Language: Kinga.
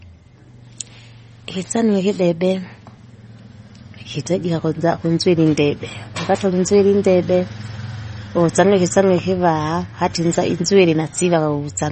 ikisami ikidebe, ikichaijika kunza- kunswili indebe, ungati unzwiri indebe, unzanwi ikisanwi ikivaha hata inza- inzwiri natsila wauzanula,